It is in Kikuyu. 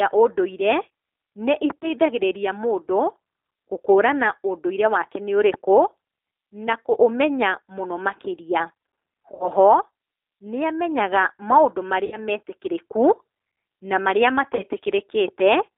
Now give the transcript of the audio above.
ũndũire nĩ iteithagĩrĩria mũndũ gũkũrana ũndũire wake nĩ ũrĩkũ, na kũũmenya mũno makĩria. Oho, nĩ amenyaga maũndũ marĩa metĩkĩrĩku na marĩa matetĩkĩrĩkĩte,